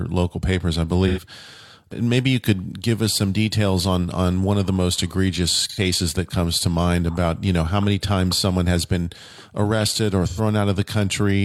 local papers, I believe. Maybe you could give us some details on, on one of the most egregious cases that comes to mind about, you know, how many times someone has been arrested or thrown out of the country,